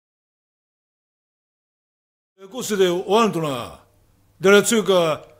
おいどうせやんだったら成功してで終わんとなだらつうか